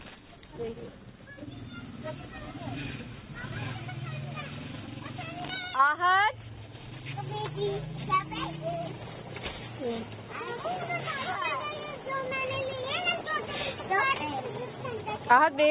Thank you. आहट आहत बेट